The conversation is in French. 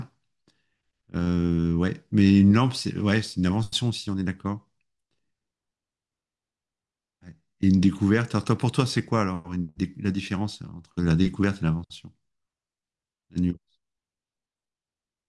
Euh, ouais, mais une lampe, c'est ouais, c'est une invention si on est d'accord. Ouais. Et une découverte. Alors, toi, pour toi, c'est quoi alors une dé- la différence entre la découverte et l'invention? La nuance.